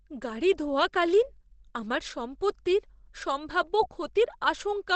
গাড়ি ধোয়া কালীন আমার সম্পত্তির সম্ভাব্য ক্ষতির আশঙ্কা